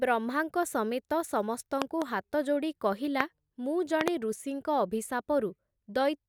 ବ୍ରହ୍ମାଙ୍କ ସମେତ ସମସ୍ତଙ୍କୁ ହାତଯୋଡ଼ି କହିଲା, ମୁଁ ଜଣେ ଋଷିଙ୍କ ଅଭିଶାପରୁ, ଦୈତ୍ୟ